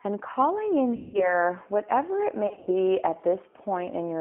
And calling in here, whatever it may be at this point in your